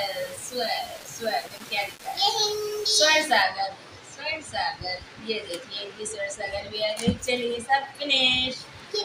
स्वर स्वर में क्या लिखा है स्वर सागर स्वर सागर ये देखिए इनकी स्वर सागर भी आ गई चलिए सब फिनिश